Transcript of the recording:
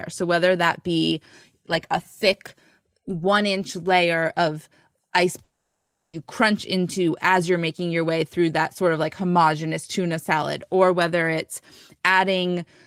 So whether that be like a thick one inch layer of iceberg you crunch into as you're making your way through that sort of like homogenous tuna salad, or whether it's adding,